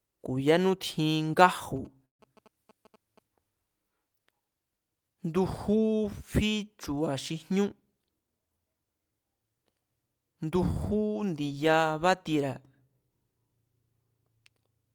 Ku̱ yánú tjin ngaju̱, ndujú fí chu̱ba̱ xi jñú, ndujú ndi̱ya bátiera̱